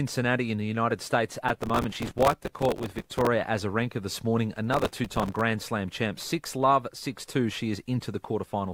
Cincinnati in the United States at the moment. She's wiped the court with Victoria Azarenka this morning, another two-time Grand Slam champ. Six love, six two. She is into the quarterfinals,